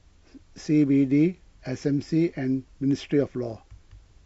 C B D S M C and ministry of law